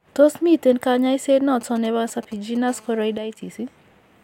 Tos miten kanyaiset noton nebo serpiginous choroiditis ?